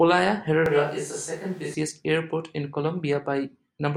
Olaya Herrera is the second busiest airport in Colombia by number